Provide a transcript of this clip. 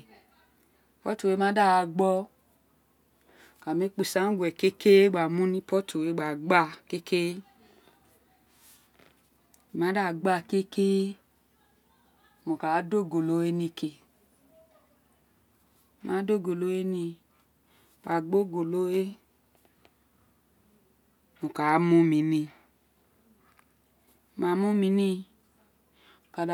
pottí ma da gbo wo ka mí ekpo isan guwe kérèré gba mu ní pottì we gba gba ke wo ma da gba kekere di ono ka da ogolo ní ke mo ma da ogolo we ní gba gbe ogolo mo ka mí omí ní mo ma mí omí ní